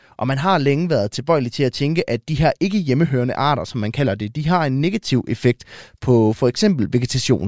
Og man har længe været tilbøjelig til at tænke, at de her ikke hjemmehørende arter, som man kalder det, de har en negativ effekt på for eksempel vegetationen